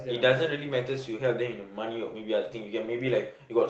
it doesn't really matters you help then you money or maybe other thing you can maybe like you got